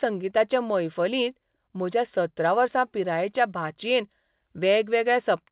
संगिताचे मैफलींत म्हज्या सतरा वर्सां पिरायेच्या भाचयेन वेगवेगळ्या